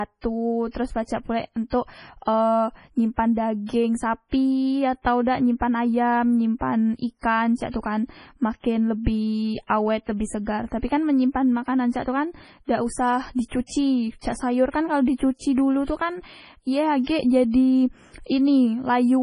batu teros pacak pulek ontok e nyimpan dageng sapi atau dak nyimpan ayam nyimpan ikan cek tu kan maken lebih awet lebih segar kan men nyimpan makanan cak tu kan dak usah di cuci sayor kan kalo di cuci dulu tu kan iye agek jadi ini layu